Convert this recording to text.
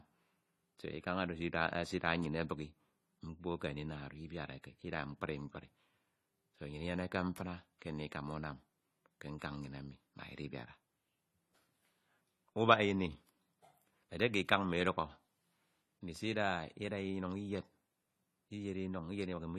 do Ikañ oro Ididu esida nnyin ebihi, mkpo ekeme ndina do Ibiarke Ida mkpri mkpri so nnyin Inyeneke mfina ndikama unam ke nkañ nnyin emi mak Idibiara, ubak ini edike Ikañ midukhọ Isida, Ida Inuñ Ida Iyed, uyed Inuñ Iyed Inuñ ke mmoñ